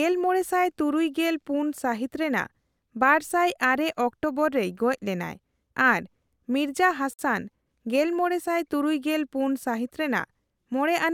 ᱜᱮᱞᱢᱚᱲᱮᱥᱟᱭ ᱛᱩᱨᱩᱭ ᱜᱮᱞ ᱯᱩᱱ ᱥᱟᱹᱦᱤᱛ ᱨᱮᱱᱟᱜ ᱵᱟᱨᱥᱟᱭ ᱟᱨᱮ ᱚᱠᱴᱳᱵᱚᱨᱮᱭ ᱜᱚᱡ ᱞᱮᱱᱟᱭ ᱟᱨ ᱢᱤᱨᱡᱟ ᱦᱟᱥᱟᱱ ᱜᱮᱞ ᱢᱚᱲᱮᱥᱟᱭ ᱛᱩᱨᱩᱭᱜᱮᱞ ᱯᱩᱱ ᱥᱟᱹᱦᱤᱛ ᱨᱮᱱᱟᱜ ᱢᱚᱲᱮ